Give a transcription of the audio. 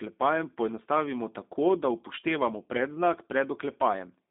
oklepajem poenostavimo tako, da upoštevamo predznak pred oklepajem.